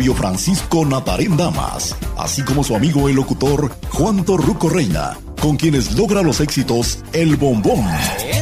Francisco Natarén Damas, así como su amigo el locutor Juan Torruco Reina, con quienes logra los éxitos El Bombón.